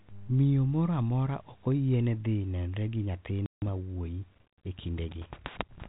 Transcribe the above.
Miyo moro amora ok oyiene dhi nenre gi nyathine mawuoyi e kindegi.